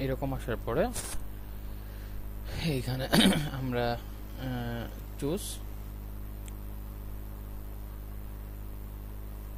এরকম আসার পরে এইখানে আমরা চুজ